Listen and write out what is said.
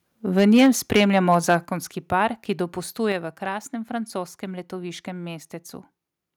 V njem spremljamo zakonski par, ki dopustuje v krasnem francoskem letoviškem mestecu.